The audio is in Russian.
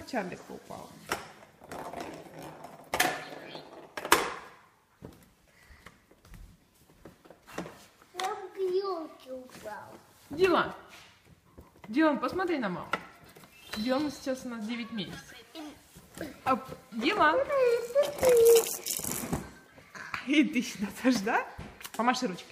к Чарлику упала. Прям к елке упал. Дилан, Дилан, посмотри на маму. Дилан сейчас у нас 9 месяцев. Оп, а, Дилан. И ты сюда тоже, да? Помаши ручкой.